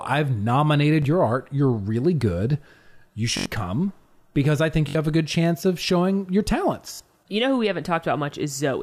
I've nominated your art. You're really good. You should come because I think you have a good chance of showing your talents. You know who we haven't talked about much is Zoe.